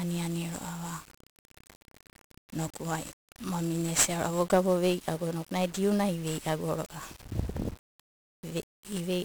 aniani ro'ava ai mamina esia ro'ava voga vo veiago inoku naida iunai